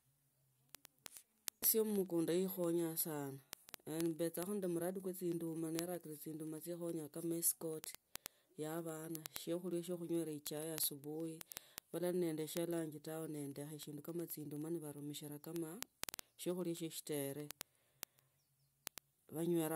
kasi ya omukundu ikhonya sana mbechacho nende muradi kwa chinchama nindakile chinduma chikhonya kama escort ya abara shinga shiokhulia shia khunywila echai asubuhi bal nebali shibalia lunch tawe nende kha shindu shinga chinduma nendumishila kama shiokhulia shina eshitore, onywelecha